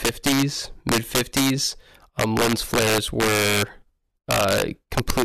50s, mid 50s. Um, lens flares were uh, completely